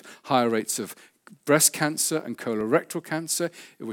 with higher rates of breast cancer and colorectal cancer, which